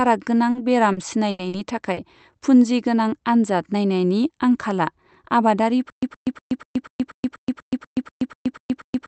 फाराग गोनां बेराम सिनायनायनि थाखाय फुनजि गोनां आनजाद नायनायनि आंखाला आबादारिफोरखौ